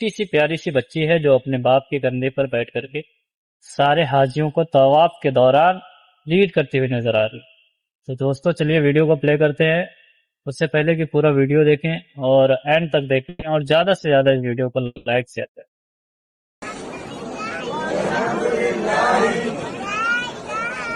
सी प्यारी सी बच्ची है जो अपने बाप के कंधे पर बैठ करके सारे हाजियों को तवाब के दौरान लीड करती हुई नजर आ रही तो दोस्तों चलिए वीडियो को प्ले करते हैं उससे पहले कि पूरा वीडियो देखें और एंड तक देखें और ज्यादा से ज्यादा इस वीडियो को लाइक शेयर करें